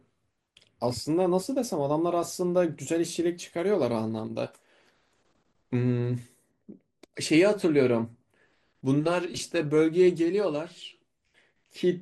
Aslında nasıl desem adamlar aslında güzel işçilik çıkarıyorlar o anlamda. Hmm, şeyi hatırlıyorum. Bunlar işte bölgeye geliyorlar.